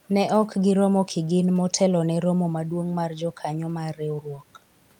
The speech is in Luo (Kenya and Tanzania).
ne ok giromo kigin motelo ne romo maduong' mar jokanyo mar riwruok